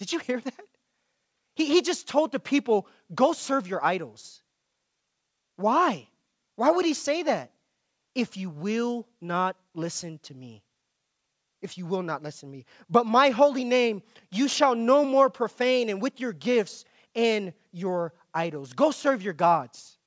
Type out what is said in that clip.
Did you hear that? He, he just told the people, go serve your idols. Why? Why would he say that? If you will not listen to me if you will not to me. But my holy name you shall no more profane, and with your gifts and your idols. Go serve your gods.